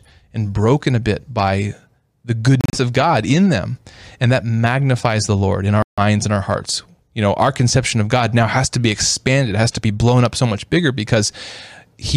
and broken a bit by the goodness of God in them. And that magnifies the Lord in our minds and our hearts. You know, our conception of God now has to be expanded, has to be blown up so much bigger because He